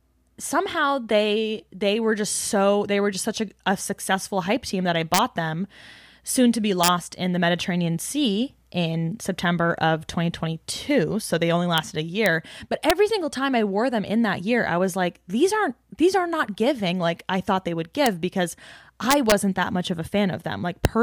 somehow they they were just so they were just such a, a successful hype team that I bought them soon to be lost in the Mediterranean Sea in September of 2022, so they only lasted a year. But every single time I wore them in that year, I was like, these aren't these are not giving like I thought they would give because I wasn't that much of a fan of them. Like